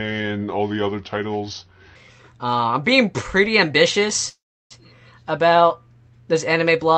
and all the other titles. Uh, I'm being pretty ambitious about this anime